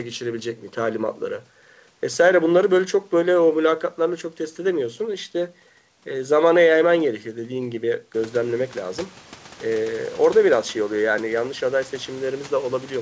geçirebilecek mi? Talimatları vesaire. Bunları böyle çok böyle o mülakatlarla çok test edemiyorsun. İşte e, zamana yayman gerekiyor. Dediğin gibi gözlemlemek lazım. Ee, orada biraz şey oluyor yani yanlış aday seçimlerimiz de olabiliyor